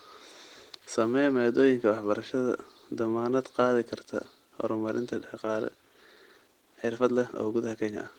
Samee maaddooyinka waxbarashada dammaanad qaadi karta horumarinta shaqaale xirfad leh oo gudaha Kenya ah.